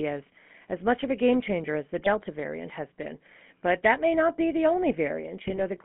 as, as much of a game changer as the Delta variant has been. But that may not be the only variant. You know, the